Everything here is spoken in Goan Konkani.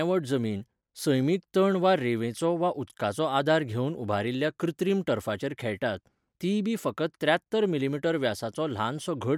रेंवट जमीन, सैमीक तण वा रेंवेचो वा उदकाचो आदार घेवन उबारिल्ल्या कृत्रीम टर्फाचेर खेळटात, तीयबी फकत त्र्यात्तर मिमी. व्यासाचो ल्हानसो घट